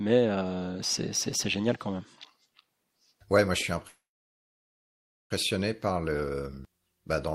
mais euh, c'est génial quand même. Ouais, moi je suis impressionné par le, bah, dans